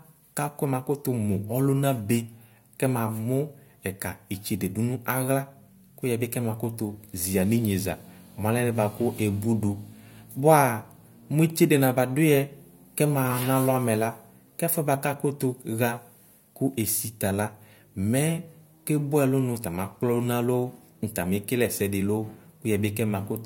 laka kʋ nakʋtʋ mʋ ɔlʋna be kɛma mʋ ɛga itsede donʋ aɣla kʋyɛbi kɛ makotʋ zi yanʋ inyeza mʋ alɛnɛ ko ebʋdʋ bʋa mʋ itsede rabadʋ ya kɛmaxa nalɔ amɛla kɛfʋɛ bʋakʋ akʋtʋ xa kʋ esi tala mɛ kebʋ ɛlʋ nʋ tamakpa ɔlʋna loo nʋtamekele ɛsɛde loo kʋ yɛbi kɛ makʋtu